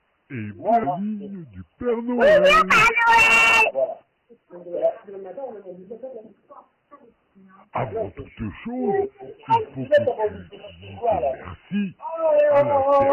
Bonjour et bienvenue la ligne du Père Noël. Madame Père Noël Avant toute chose, il faut merci à la